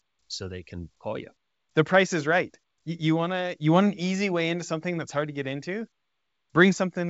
so they can call you. The price is right. You, you wanna you want an easy way into something that's hard to get into. Bring something